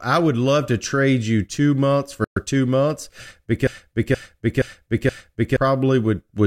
I would love to trade you two months for two months because probably would would